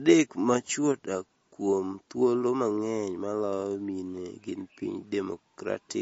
adek ma chwo dak kuom thuolo mang'eny maloyo mine gin Piny Demokratik